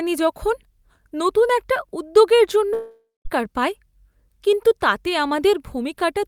যখন নতুন একটা উদ্যোগের জন্য পুরস্কার পায়, কিন্তু তাতে আমাদের ভূমিকাটা